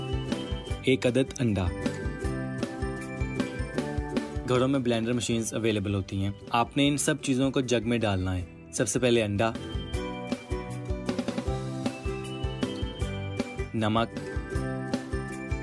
एक अदद अंडा घरों में ब्लेंडर मशीन्स अवेलेबल होती हैं आपने इन सब चीज़ों को जग में डालना है सबसे पहले अंडा नमक